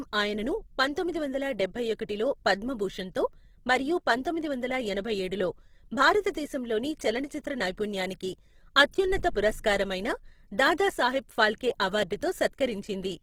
ఆయనను పంతొమ్మిది వందల డబ్బై ఒకటిలో పద్మభూషణ్తో, మరియు పంతొమ్మిది వందల ఎనభై ఏడులో భారతదేశంలోని చలనచిత్ర నైపుణ్యానికి అత్యున్నత పురస్కారమైన దాదాసాహెబ్ ఫాల్కే అవార్డుతో సత్కరించింది.